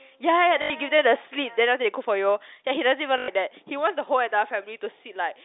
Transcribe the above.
ya ya ya then you give them the slip then after that they cook for you ya he doesn't even like that he wants the whole entire family to sit like